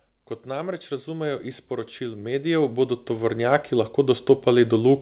Kot namreč razumejo iz poročil medijev, bodo tovornjaki lahko dostopali do Luke